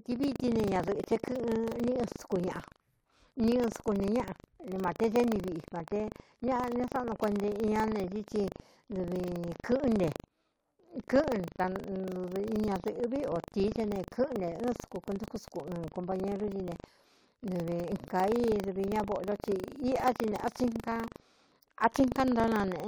vîtín ne ñadɨ̄ꞌɨ̄ te kɨ́ꞌɨn ní n stuku ñaꞌa ni ɨn sɨku nee ñáꞌa ne māte téni viꞌi mate ñaꞌ ne sáꞌanu kuenta iña netíí tsi dɨvi kɨ́ꞌɨn nte kɨ́ꞌɨn taɨvi ñadɨ̄ꞌɨví o tīí te ne kɨ́ꞌɨn nte ɨn sɨku kuntúkún suku ɨɨn konpañerú tíí ne dɨvi n kaa i dɨvi ñá voꞌodó tsi iꞌá tsi ne ta tsi kántánanēꞌe